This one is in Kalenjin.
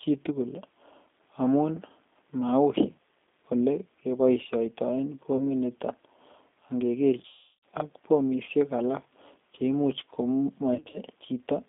chitugul ih amuun mauui elekebaisiatoi bomit noton ingekerchin ak bomisiek alak cheimuche komache chito